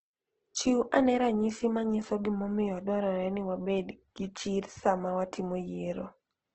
Chiw ane ranyisi manyiso gimomiyo dwarore ni wabed gi chir sama watimo yiero.